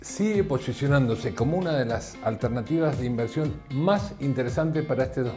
sigue posicionándose como una de las alternativas de inversión más interesantes para este